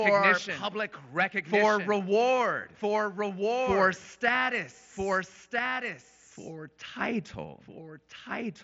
for public recognition, for reward, for status, for title.